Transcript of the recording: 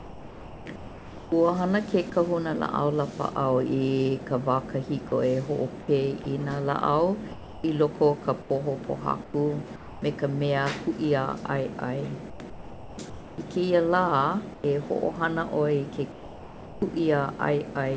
Ua hana ke kahuna laʻau lapaʻau i ka wā kahiko e hoʻopē i nā laʻau i loko o ka poho pōhaku me ka mea kuʻi āʻaeʻae. I kēia lā, e hoʻohana ʻoe i ke kuʻi ā